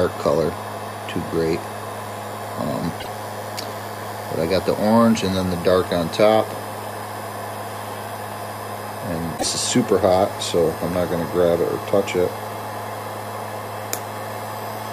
dark color too great. Um, but I got the orange and then the dark on top. And this is super hot, so I'm not going to grab it or touch it.